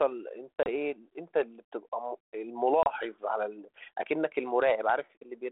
ال... انت ايه انت اللي بتبقى م- الملاحظ على ال... اكنك المراقب عارف اللي